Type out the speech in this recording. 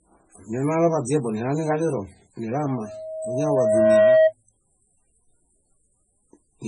Añanalo baźiebo nilaniġalirõ, nilamma, kuñawaźu níli,